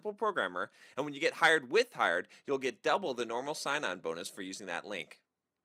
programmer, and when you get hired with Hired, you'll get double the normal sign on bonus for using that link.